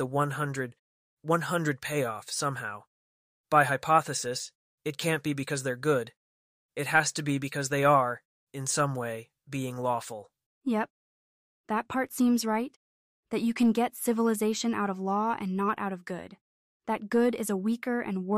the 100, 100 payoff somehow, by hypothesis, it can't be because they're good. It has to be because they are, in some way, being lawful. Yep. That part seems right. That you can get civilization out of law and not out of good. That good is a weaker and